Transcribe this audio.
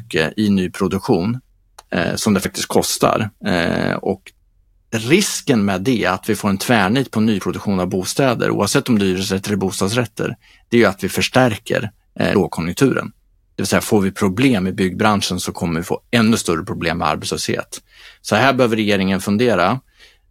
mycket i ny produktion eh, som det faktiskt kostar. Eh, och risken med det, att vi får en tvärnit på nyproduktion av bostäder, oavsett om det är hyresrätter eller bostadsrätter, det är ju att vi förstärker eh, lågkonjunkturen. Det vill säga, får vi problem i byggbranschen så kommer vi få ännu större problem med arbetslöshet. Så här behöver regeringen fundera.